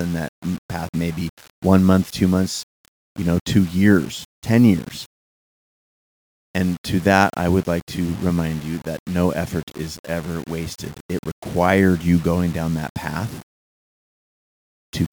and that path may be one month two months you know two years ten years and to that i would like to remind you that no effort is ever wasted it required you going down that path to